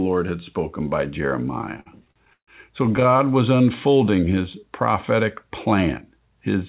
Lord had spoken by Jeremiah. So God was unfolding his prophetic plan, his,